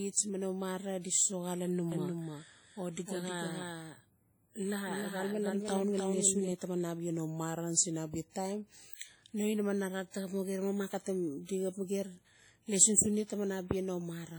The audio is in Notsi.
mi no mara di soxa lan uma o di ga la galeme lan town ngali sune taman a bia no marang sin abia taim no inaman araraa di taa xap marang mamaaket di taa xap marang sunsune taman a bia no marang